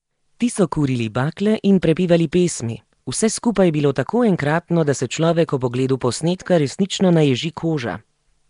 Ti so kurili bakle in prepevali pesmi, vse skupaj je bilo tako enkratno, da se človek ob ogledu posnetka resnično naježi koža.